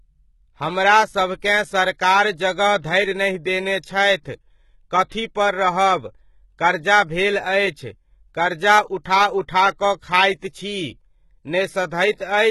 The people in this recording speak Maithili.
हमरासभकेँ सरकार जगह धरि नहि देने छथि, कथी पर रहब? करजा भेल अछि, करजा उठा उठा कऽ खाइत छी। ने सधैत